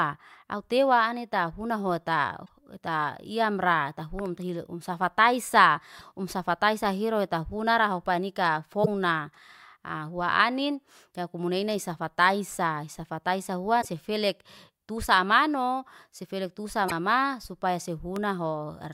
Autewa aneta huna hota hota iyamra. Tahum tahili umsafataisa. Umsafataisa hiru eta huna ra hopanika founa, hua anin. Yaku muneina isafataisa. Isafataisa huase felek tusa mano. Se felek tusa mama, supaya se funa ho